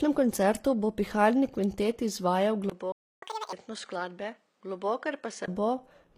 koncertu bo pihalni kvintet izvajal Globokarjeve etno skladbe, Globokar pa se bo v